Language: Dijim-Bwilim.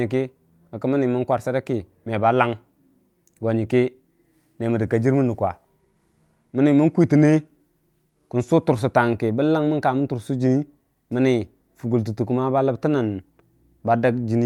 kə tə kwarsə kə me ba lang nemərdə ka jərmən rə kwa, məni mən kuutənne kən su tursətang kə bən lang mən kamən tursə re me ba jərmən